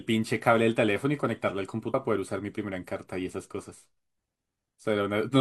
pinche cable del teléfono y conectarlo al computador para poder usar mi primera Encarta y esas cosas. O sea, era una- No